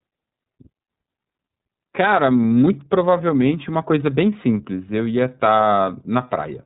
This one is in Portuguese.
Cara, muito provavelmente uma coisa bem simples. Eu ia estar na praia.